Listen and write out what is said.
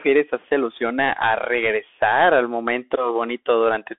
prefieres hace alusión a, a regresar al momento bonito durante